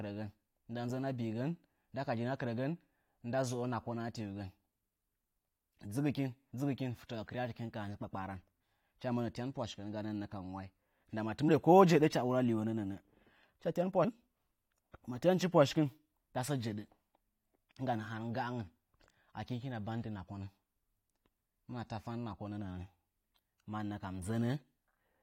kadin a kɨrəagən, nda zə'o nakon ativgən. Dzɨgɨkin, dzɨgɨkin, fɨtəa kɨryatɨkin ka ha nji kpakparan. Hɨcha monən, tyan pwashkɨn ganə nə kam nayi ndama tɨmə huɗə ko jeɗə hɨcha ura jeɗənə nəə. Hɨcha ɨyan pwashkɨn. Ma tyanchi pwaskɨn tasə jeɗə. Nɨnganə han nggangən. Akii hɨkina bandɨ nakonə nə'ə, mannə kam hɨmɨna tafadɨ nakon nəə. Mannə kam nzənə,